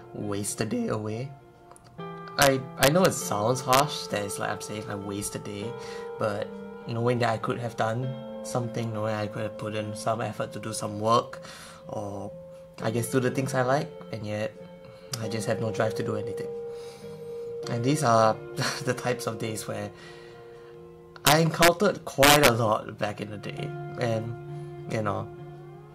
waste the day away. I I know it sounds harsh that it's like I'm saying I waste a day, but knowing that I could have done something, knowing I could have put in some effort to do some work or I just do the things I like, and yet I just have no drive to do anything. And these are the types of days where I encountered quite a lot back in the day, and you know,